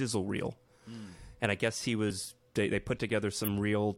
sizzle reel. Mm. And I guess he was. They, they put together some reel